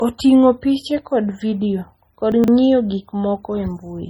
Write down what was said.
Oting’o piche kod vidio, kod ng’iyo gik moko e mbui.